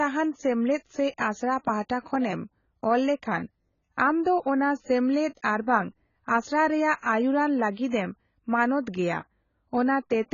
ᱡᱟᱦᱟᱸᱱ ᱥᱮᱢᱞᱮᱫ ᱥᱮ ᱟᱥᱲᱟ ᱯᱟᱦᱴᱟ ᱠᱷᱚᱱᱮᱢ ᱚᱞ ᱞᱮᱠᱷᱟᱱ, ᱟᱢ ᱫᱚ ᱚᱱᱟ ᱥᱮᱢᱞᱮᱫ ᱟᱨᱵᱟᱝ ᱟᱥᱲᱟ ᱨᱮᱭᱟᱜ ᱟᱹᱭᱩᱨᱟᱱ ᱞᱟᱹᱜᱤᱫᱮᱢ ᱢᱟᱱᱚᱛᱜᱮᱭᱟ ᱚᱱᱟ ᱛᱮᱛᱮᱫ